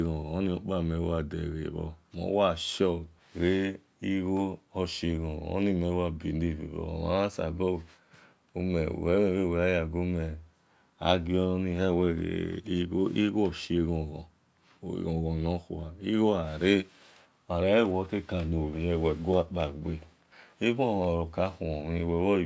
eghon-ghon oniokpan ane-wa degha bhor mowagu sure ghe-igho oshie eghon-ghon uni mewa believe uwi-mhe bhe nuwo yare sabo argue oni her igho ghare ogha yi uwe ote kevnobhie ogua kpa-egbe even omhan nokakhuon mhia,